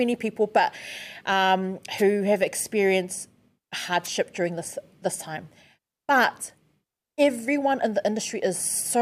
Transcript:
many people, but um, who have experienced hardship during this this time. But everyone in the industry is so